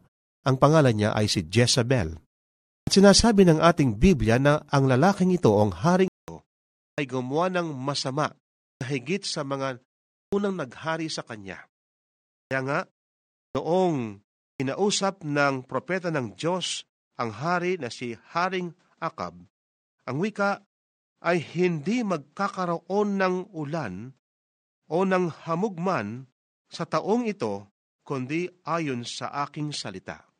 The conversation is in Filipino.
ang pangalan niya ay si Jezebel. At sinasabi ng ating Biblia na ang lalaking ito o ang haring ito ay gumawa ng masama na higit sa mga unang naghari sa kanya. Kaya nga, noong kinausap ng propeta ng Diyos ang hari na si Haring Akab, ang wika ay hindi magkakaroon ng ulan o ng hamugman sa taong ito kundi ayon sa aking salita.